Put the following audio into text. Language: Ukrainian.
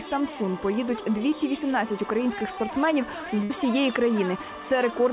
Самсун поїдуть 218 українських спортсменів з усієї країни. Це рекордний